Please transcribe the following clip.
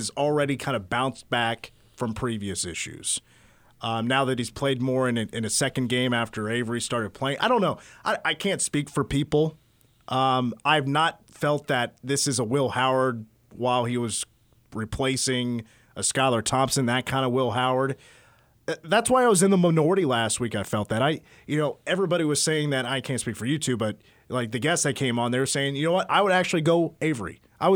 already kind of bounced back from previous issues. Um, now that he's played more in a, in a second game after Avery started playing, I don't know. I, I can't speak for people. Um, I've not felt that this is a Will Howard while he was replacing a Skylar Thompson, that kind of Will Howard. Uh, that's why I was in the minority last week. I felt that I, you know, everybody was saying that I can't speak for you two, but like the guests that came on, they were saying, you know what, I would actually go Avery. I would